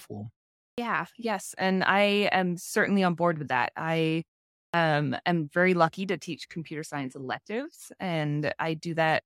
wonderful. Yeah. Yes. And I am certainly on board with that. I um, am very lucky to teach computer science electives, and I do that